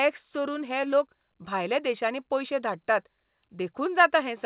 tax चोरून हे लोक भायल्या देशांनी पयशे धाडटात देखून जाता हें